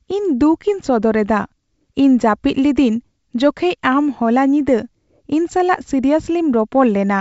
ᱤᱧ ᱫᱩᱠᱤᱧ ᱥᱚᱫᱚ ᱨᱮᱫᱟ ᱤᱧ ᱡᱟᱹᱯᱤᱫ ᱞᱤᱫᱟᱹᱧ ᱡᱚᱠᱷᱮᱡ ᱟᱢ ᱦᱚᱞᱟ ᱧᱤᱫᱟᱹ ᱤᱧ ᱥᱟᱞᱟᱜ ᱥᱤᱨᱤᱭᱟᱥᱞᱤᱢ ᱨᱚᱯᱚᱲ ᱞᱮᱱᱟ